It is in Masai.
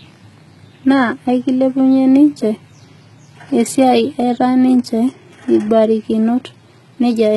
Naa aikilepunye ninje esiai eeta ninje ibarakinot," neejia